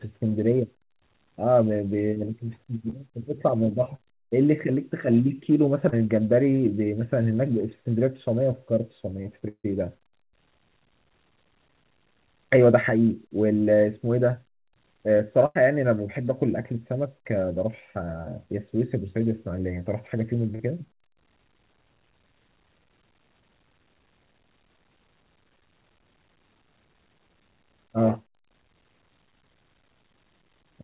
اسكندريه اه ب- ب- لكن في اسكندرية أنت بتطلع من البحر ايه اللي يخليك تخليك كيلو مثلا الجمبري ب- مثلا هناك في اسكندريه 900 وفي القاهره 900 تفرق ايه بقى؟ ايوه ده حقيقي والاسمه ايه ده؟ آه، الصراحه يعني انا لما بحب اكل اكل سمك آه، بروح آه، يا سويسرا بورسعيد يا اسماعيليه انت رحت حاجه فيهم قبل كده؟ اه